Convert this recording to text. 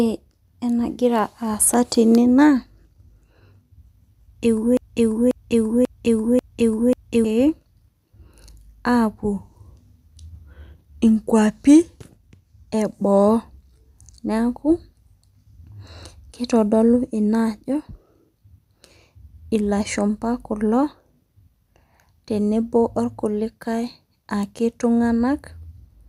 Ore enagira aasa tene naa ewueji intekei apuo inkapi eboo, niaku kitodolu ina ajo ilashumba kulo tenebo orkulikae ake tunganak